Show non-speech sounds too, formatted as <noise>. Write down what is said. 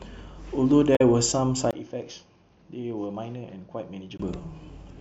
<noise> although there were some side effects they were minor and quite manageable